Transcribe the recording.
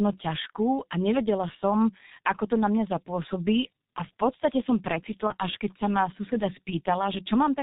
ťažkú a nevedela som, ako to na mňa zapôsobí a v podstate som precitla, až keď sa ma suseda spýtala, že čo mám